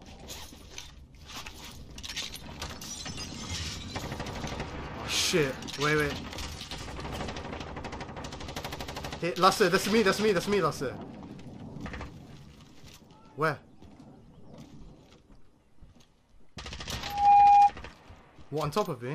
Oh shit. Wait, wait. Hey, Lasse, that's me, that's me, that's me, Lasse. Where? What, on top of me?